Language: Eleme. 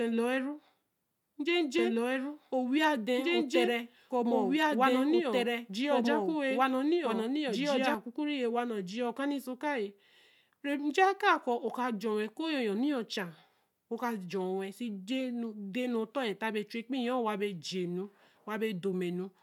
jor lor wuru njeje owi ya tare koo ma owa yo nni be jiya jakpo wa nno jiya okukure owa nno jiya okani oso oka ē mja kāa kōo oka jor wen okuu yo cha woka jor wen se nden nu re chu epeii yoo doma nu